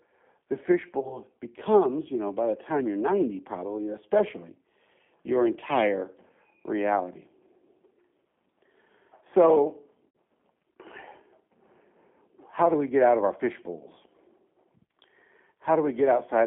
the fishbowl becomes, you know, by the time you're 90, probably especially, your entire reality. So, how do we get out of our fish bowls? How do we get outside